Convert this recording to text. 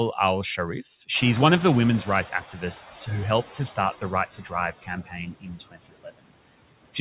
Al Sharif. She's one of the women's rights activists who helped to start the Right to Drive campaign in 2011. She